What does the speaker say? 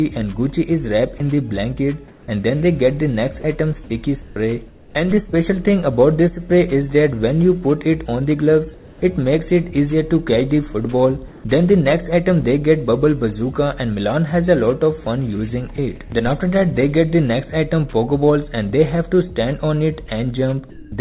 and Gucci is wrapped in the blanket and then they get the next item sticky spray. And the special thing about this spray is that when you put it on the gloves, it makes it easier to catch the football. Then the next item they get bubble bazooka and Milan has a lot of fun using it. Then after that they get the next item pogo balls and they have to stand on it and jump.